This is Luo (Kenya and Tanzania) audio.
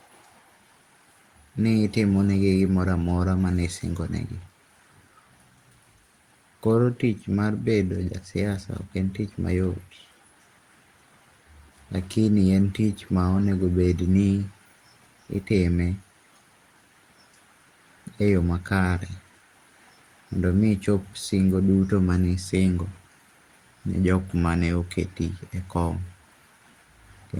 ni itimo negi gimoro amora mane isingonegi. Koro tich mar bedo ja siasa ok en tich mayot. lakini en tich ma onego bedni itime eyoo makare mondo mi ichop singo duto mane isingo ne jok mane oketi ekom.